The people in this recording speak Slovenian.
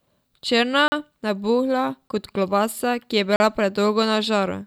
Črna, nabuhla, kot klobasa, ki je bila predolgo na žaru.